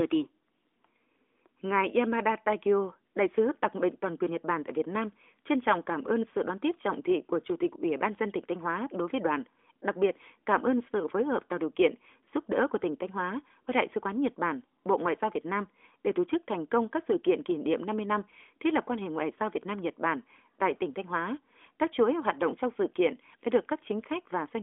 tin. Ngài Yamada Takio, đại sứ đặc mệnh toàn quyền Nhật Bản tại Việt Nam, trân trọng cảm ơn sự đón tiếp trọng thị của Chủ tịch Ủy ban dân tỉnh Thanh Hóa đối với đoàn – Đặc biệt, cảm ơn sự phối hợp tạo điều kiện, giúp đỡ của tỉnh Thanh Hóa với Đại sứ quán Nhật Bản, Bộ Ngoại giao Việt Nam để tổ chức thành công các sự kiện kỷ niệm 50 năm thiết lập quan hệ ngoại giao Việt Nam Nhật Bản tại tỉnh Thanh Hóa. Các chuỗi hoạt động trong sự kiện đã được các chính khách và doanh